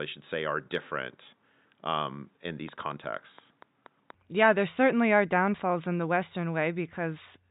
I should say, are different um, in these contexts. Yeah, there certainly are downfalls in the Western way because